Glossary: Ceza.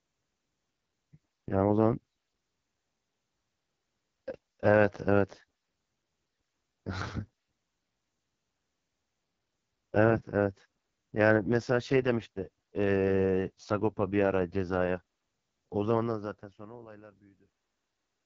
Yani o zaman evet, evet. Evet, evet. Yani mesela şey demişti. eee, Sagopa bir ara Ceza'ya. O zamandan zaten sonra olaylar büyüdü.